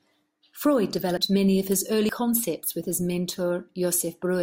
Freud developed many of his early concepts with his mentor, Josef Breuer.